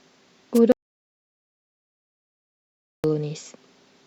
Udon Bolognese